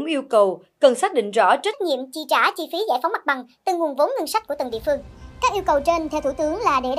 yêu cầu cần xác định rõ trách nhiệm chi trả chi phí giải phóng mặt bằng từ nguồn vốn ngân sách của từng địa phương. Các yêu cầu trên, theo Thủ tướng, là để